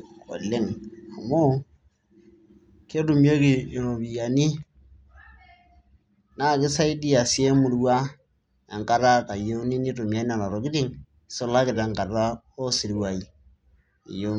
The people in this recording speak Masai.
oleng, amu kitumieki iropiyiani, naa kisaidia sii emurua, enkata nayieuni neitumiae nena tokitin, nisulaki tenkata oosiruai, eyieuni